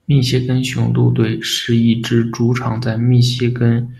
密歇根雄鹿队是一支主场在密歇根